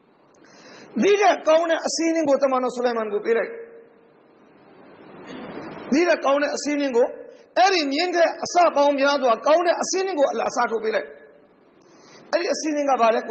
ဒီကကောင်းတဲ့အစင်းကိုတမန်တော်ဆူလိုင်မန်ကိုပေးလိုက်နီးတဲ့ကောင်းတဲ့အစင်းင်းကိုအဲ့ဒီမြင်းတဲ့အစပေါင်းများစွာကောင်းတဲ့အစင်းင်းကိုအလ္လာဟ်အစထုတ်ပေးလိုက်အဲ့ဒီအစင်းင်းကဘာလဲက